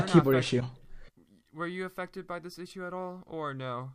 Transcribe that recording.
keyboard affected, issue. Were you affected by this issue at all, or no?